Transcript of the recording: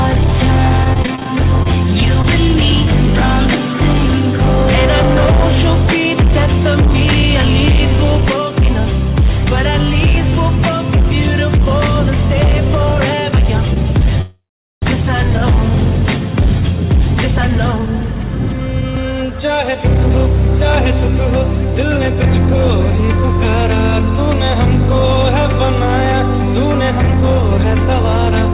चाहे दुख हो चाहे सुख हो दिल ने तुझको ही पुकारा तूने हमको है बनाया